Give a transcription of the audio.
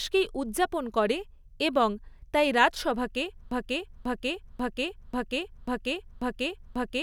উদযাপন করে এবং তাই রাজসভাকে